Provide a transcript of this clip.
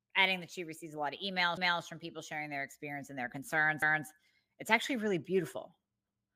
Adding that she receives a lot of emails from people sharing their experience and their concerns. It's actually really beautiful.